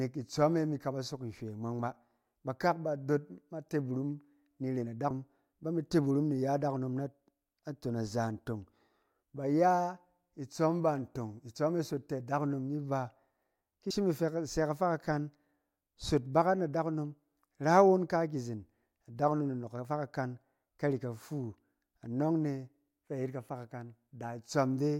nek itsɔɛɛm mi kaba sok nhwɛ mgma-mgma, ba kak ba dood mite burum ni iren adakunom bami te burum ni iya adakunom na, na ton aza ntong. Ba ya itsɔm ban tong itsɔm sot kɛ adakunom nib a, ki ishim isɛ kafa kakan sot bakat na adakunom, ra roon aki izen adakunom ada nɔɔk kfafa kakan kari kafau. Anɔng ne fe ayet kafa kakan. Da itsɔm de